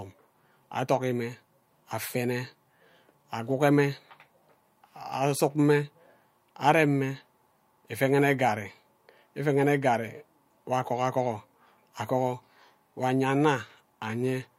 agogi ime afene agugi mme agugi mme asuk mme arem mme ivighene garri ivighene guno nwo agugo agho agho nwo anye anna anye